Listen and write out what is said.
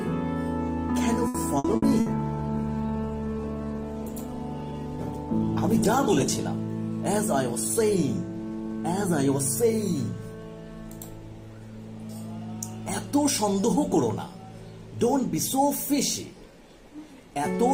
can you follow me আমি যা বলেছিলাম As I was saying, as I was saying, এত সন্দেহ করো না ডোন্ট বি সো ফিশি এত